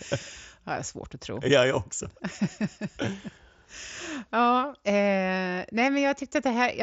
ja, svårt att tro. Ja, jag också. ja, eh, nej men jag tyckte att det här, jag